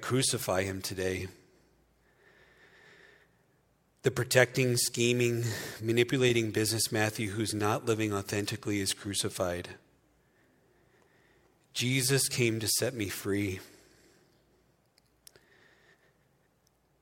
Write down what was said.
crucify him today. The protecting, scheming, manipulating business Matthew who's not living authentically is crucified. Jesus came to set me free.